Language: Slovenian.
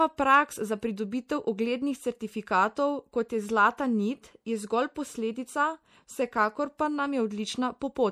praks za pridobitev uglednih certifikatov, kot je Zlata nit, je zgolj posledica, vsekakor pa nam je odlična